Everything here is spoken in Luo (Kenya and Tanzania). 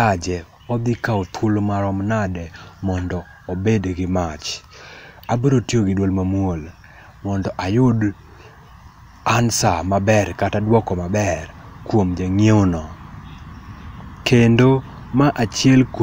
chaje odhi kawo thuolo marom nade mondo obed gi mach? Abiro tiyo gi duol mamuol mondo ayud ansqwer kata duoko maber e ng'iewo no. Kendo ma achiel